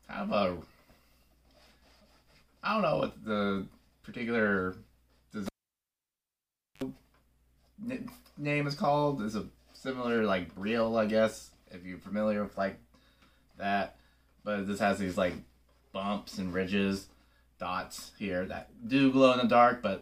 I a I don't know what the particular n- name is called. Is a similar like reel, I guess, if you're familiar with like that. But this has these like bumps and ridges, dots here that do glow in the dark. But